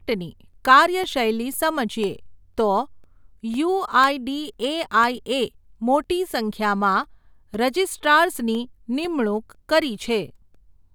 કાર્યશૈલી સમજીએ, તો, યુઆઇડીએઆઈએ, મોટી સંખ્યામાં, રજિસ્ટ્રાર્ઝની, નિમણુંક કરી છે.